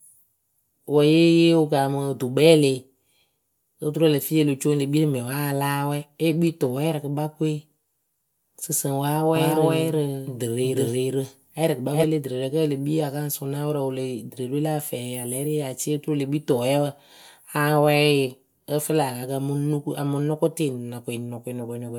wǝ yée yee wɨ kaaamɨ otukpɛɛmlɩ oturu ǝ lǝ fɨ yɨ o lo coŋ e le kpii rɨ mɛŋwe a láa wɛɛ e kpii tʊʊwɛɛwǝ rɨ kɨkpakǝ we sɨsǝŋwǝ a wɛɛ rɨ dɨreerǝ a yɩrɩ kɨkpakǝ le dɨreerǝ kǝ́ e le kpii a ka ŋ sʊʊ naawʊrǝ wɨ le dɨreerǝ we la afɛɛyǝ alɛɛrɩye ya cɩɩ e le kpii tʊwɛɛwǝ a wɛɛ yǝ ǝ fɨ lä akaakǝ o mɨ nuku a mɨ nʊkʊtɩ nʊkwɩ nʊkwɩ nʊkwɩ nʊkwɩ